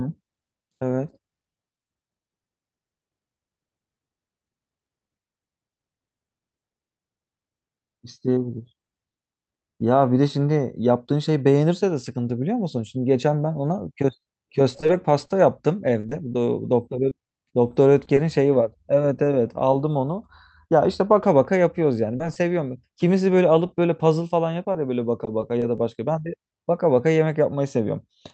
hı. Evet. İsteyebilir. Ya bir de şimdi yaptığın şey beğenirse de sıkıntı biliyor musun? Şimdi geçen ben ona kö- köstebek pasta yaptım evde. Do- Doktor Ö- Doktor Ötker'in şeyi var. Evet evet aldım onu. Ya işte baka baka yapıyoruz yani. Ben seviyorum. Kimisi böyle alıp böyle puzzle falan yapar ya böyle baka baka ya da başka. Ben de baka baka yemek yapmayı seviyorum.